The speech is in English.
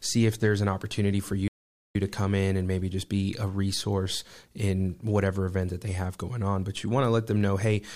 See if there's an opportunity for you to come in and maybe just be a resource in whatever event that they have going on. But you want to let them know, hey,